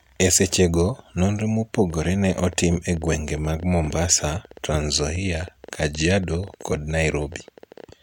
E seche go, nonro mopogre ne otim e gwenge mag Mombasa, Trans-Nzoia, Kajiado, kod Nairobi